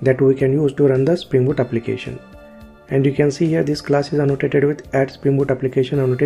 that we can use to run the spring boot application and you can see here this class is annotated with add spring boot application